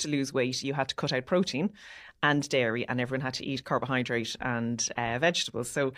to lose weight, you had to cut out protein and dairy, and everyone had to eat carbohydrate and uh, vegetables. So